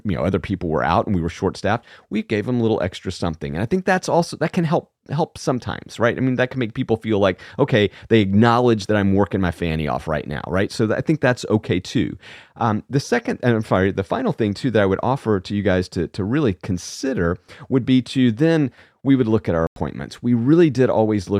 you know other people were out and we were short staffed, we gave them a little extra something. And I think that's also that can help help sometimes, right? I mean, that can make people feel like, okay, they acknowledge that I'm working my fanny off right now, right? So I think that's okay too. Um, the second, and I'm sorry, the final thing too that I would offer to you guys to, to really consider would be to then we would look at our appointments. We really did always look